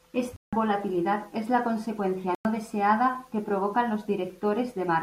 Esta volatilidad es la consecuencia no deseada que provocan los directores de